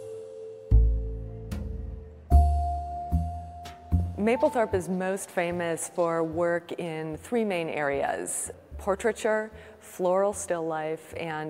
Mapplethorpe is most famous for work in three main areas portraiture, floral still life, and